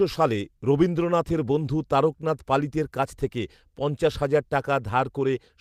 সালে রবীন্দ্রনাথের বন্ধু তারকনাথ পালিতের কাছ থেকে পঞ্চাশ হাজার টাকা ধার করে